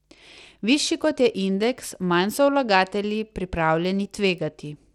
Višji kot je indeks, manj so vlagatelji pripravljeni tvegati.